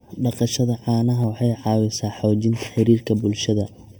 Dhaqashada caanaha waxay caawisaa xoojinta xiriirka bulshada.